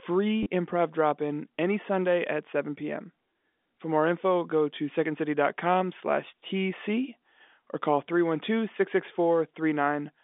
free improv drop in any Sunday at 7 p.m. For more info, go to secondcity.com slash TC or call 312 664